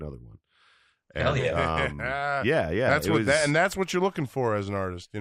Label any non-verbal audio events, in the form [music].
another one." And, Hell yeah! Um, [laughs] yeah, yeah. That's what was, that, and that's what you're looking for as an artist, you